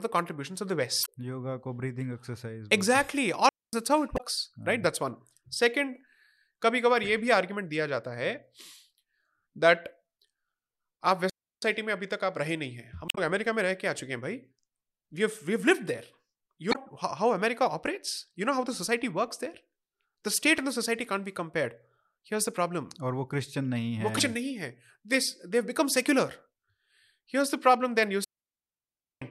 of the contributions of the West. Yoga, co breathing exercise. Exactly. All that's how it works. yeah. Right? That's one. Second, कभी कभार ये भी argument दिया जाता है that आप वेस्टर्न सोसाइटी में अभी तक आप रहे नहीं हैं हम लोग अमेरिका में रह के आ चुके हैं भाई we we've live there you what how America operates you know how the society work there the state and the society can't be compared here's the problem और वो क्रिश्चियन नहीं है वो क्रिश्चियन नहीं है this they become secular Here's the problem then you point.